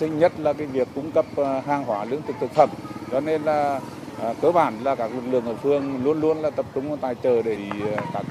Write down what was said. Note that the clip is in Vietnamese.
sinh nhất là cái việc cung cấp ờ, hàng hóa lương thực thực phẩm cho nên là À, cơ bản là các lực lượng ở phương luôn luôn là tập trung tài trợ để lý à, các